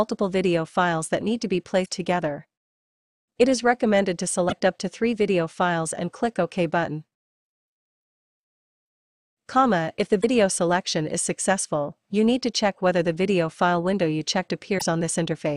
multiple video files that need to be placed together. It is recommended to select up to three video files and click OK button comma, if the video selection is successful, you need to check whether the video file window you checked appears on this interface.